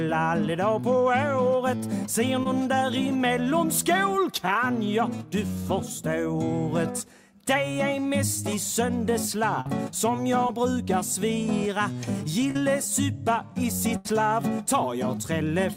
alla dag på året Ser någon i mellonskål kan jag du förstår det det är mest i sönderslav som jag brukar svira Gillesupa i sitt slav tar jag Trelle